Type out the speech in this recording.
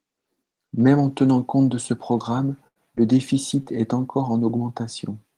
Même en tenant compte de ce programme, le déficit est encore en augmentation.